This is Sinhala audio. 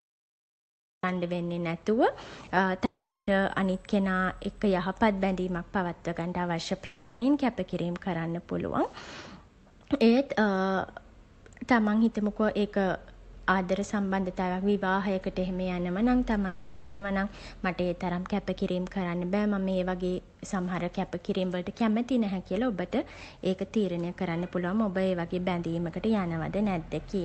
කරන්න වෙන්නෙ නැතුව අනිත් කෙනා එක්ක යහපත් බැඳීමක් පවත්ව ගන්ඩ අවශ්‍ය ප්‍රමාණයෙන් කැප කිරීම් කරන්න පුළුවන්. ඒත් තමන් හිතමුකෝ ඒක ආදර සම්බන්ධතාවක් විවාහයකට එහෙම යනව නම් තමන්ට නම් මට ඒ තරම් කැප කිරීම් කරන්න බෑ මම ඒ වගේ සමහර කැප කිරීම් වලට කැමති නැහැ කියල ඔබට ඒක තීරණය කරන්න පුළුවන් ඔබ ඒ වගේ බැඳීමකට යනවද නැද්ද